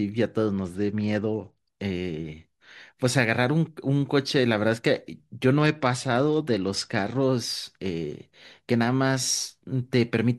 a todos nos dé miedo, eh, pues agarrar un, un coche. La verdad es que yo no he pasado de los carros eh, que nada más te permiten